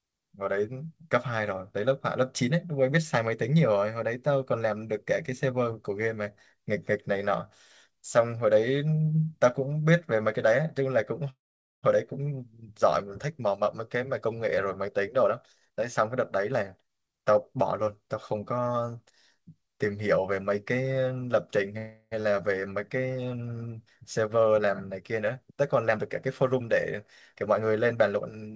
hồi đấy cấp 2 rồi tới lớp hạ lớp 9 ấy lúc ấy biết xài máy tính nhiều rồi hồi đấy tao còn làm được cả cái server của game mà nghịch nghịch này nọ xong hồi đấy tao cũng biết về mấy cái đấy chứ là cũng hồi đấy cũng giỏi mình thích mò mẫm mấy cái mà công nghệ rồi máy tính đồ đó đấy xong cái đợt đấy là tao bỏ luôn tao không có tìm hiểu về mấy cái lập trình hay là về mấy cái um, server làm này kia nữa tao còn làm được cả cái forum để kiểu mọi người lên bàn luận